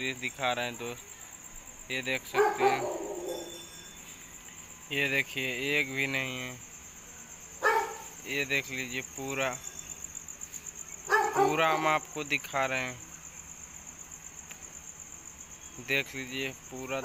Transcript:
दृश्य दिखा रहे हैं दोस्त ये देख सकते हैं ये देखिए एक भी नहीं है ये देख लीजिए पूरा पूरा हम आपको दिखा रहे हैं देख लीजिए पूरा